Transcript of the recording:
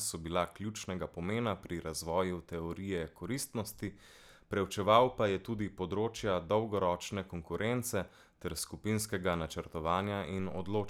so bila ključnega pomena pri razvoju teorije koristnosti, preučeval pa je tudi področja dolgoročne konkurence ter skupinskega načrtovanja in